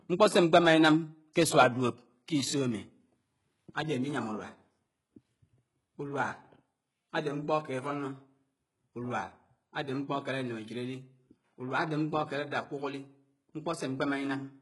mkpo Sé mkpémá ínam k’esùá dùòb k’ísó ámí ádé ámí yám ùlùá. wá àdè mkpó áké fónó, ùlùá ádé mkpó ákélàd ínéméchid alí, ùwá mkpó áké ládá ákùk álí. mkpò sé amkpémá inam